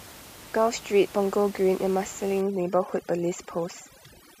Gul Street Punggol Green and Marsiling Neighbourhood Police Post